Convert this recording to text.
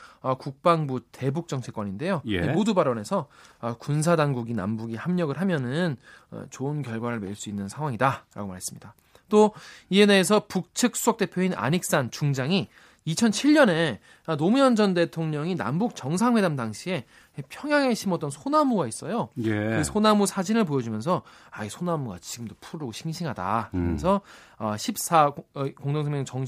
어, 국방부 대북 정책관인데요. 예. 모두 발언해서 군사 당국이 남북이 합력을 하면은 좋은 결과를 맺을 수 있는 상황이다라고 말했습니다. 또 이에 대해서 북측 수석 대표인 안익산 중장이 2007년에 노무현 전 대통령이 남북 정상회담 당시에 평양에 심었던 소나무가 있어요. 예. 그 소나무 사진을 보여주면서 아이 소나무가 지금도 푸르고 싱싱하다 그래서 음. 어, 14 어, 공동성명 정신이